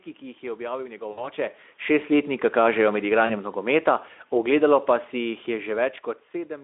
ki jih je objavil njegov oče, šestletnika kažejo med igranjem nogometa, ogledalo pa si jih je že več kot sedem